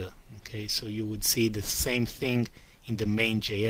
Okay, so you would see the same thing in the main.js